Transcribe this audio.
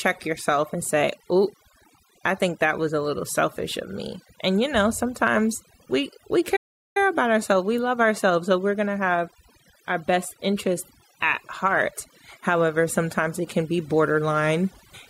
check yourself and say, oh, I think that was a little selfish of me. And you know, sometimes we we care about ourselves, we love ourselves, so we're gonna have our best interest at heart. However, sometimes it can be borderline.